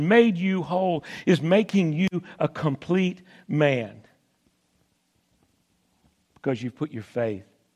made you whole, is making you a complete man because you've put your faith